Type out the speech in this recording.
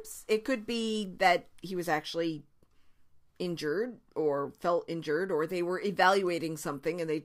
It could be that he was actually injured or felt injured or they were evaluating something and they